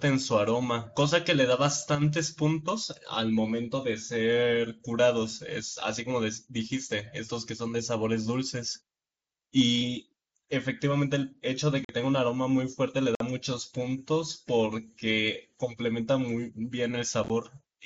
en su aroma, cosa que le da bastantes puntos al momento de ser curados. Es así como des- dijiste, estos que son de sabores dulces. Y efectivamente el hecho de que tenga un aroma muy fuerte le da muchos puntos porque complementa muy bien el sabor